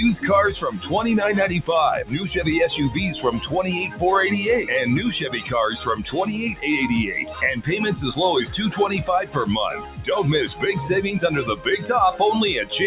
used cars from $29.95, new Chevy SUVs from $28,488, and new Chevy cars from $28,888, and payments as low as $225 per month. Don't miss big savings under the big top only at